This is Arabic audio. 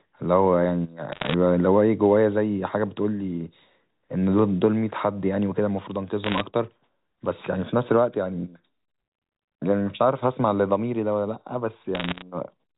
اللي هو يعني هيبقى اللي هو إيه جوايا زي حاجة بتقولي إن دول دول مية حد يعني وكده المفروض أنقذهم أكتر بس يعني في نفس الوقت يعني يعني مش عارف هسمع لضميري ده ولا لأ بس يعني